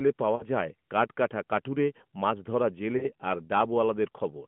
গেলে পাওয়া যায় কাঠকাটা কাঠুরে, মাছধরা জেলে আর ডাবওয়ালাদের খবর